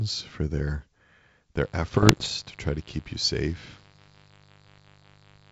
for their their efforts to try to keep you safe.